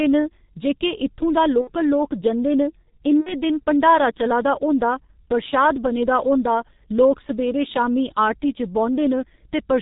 न जेह्‌के इत्थूं दा लोकल लोक जंदे न इन्ने दिन भण्डारा चला दा होंदा परशाद बने दा होंदा लोक सबेरे शामी आरती च बौंह्दे न ते